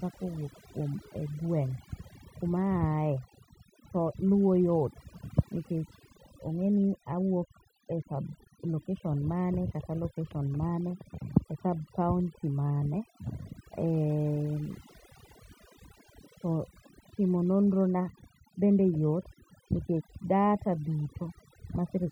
kowuok kuom e gweng' kuma aye, to luwo yot nikech ong'e ni awuok e sub location mane kata e location mane,e sub county mane, timo nonro na bende yot nikech data duto ma sirikal